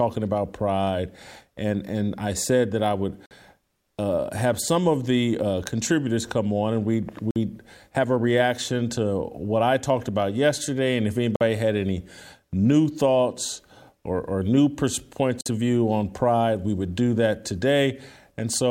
talking about pride. And, and I said that I would. Uh, have some of the uh, contributors come on and we we have a reaction to what I talked about yesterday and if anybody had any new thoughts or, or new pers- points of view on pride, we would do that today. And so